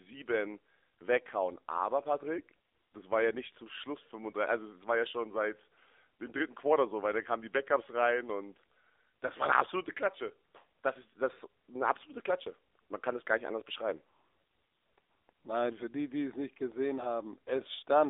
weghauen? Aber, Patrick, das war ja nicht zum Schluss 35, also es war ja schon seit dem dritten Quarter so, weil da kamen die Backups rein und das war eine absolute Klatsche. Das ist, das ist eine absolute Klatsche. Man kann es gar nicht anders beschreiben. Nein, für die, die es nicht gesehen haben, es stand